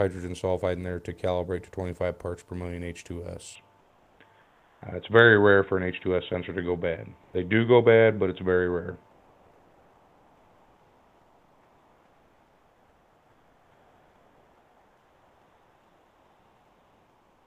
hydrogen sulfide in there to calibrate to 25 parts per million H2S. Uh, it's very rare for an H2S sensor to go bad. They do go bad, but it's very rare.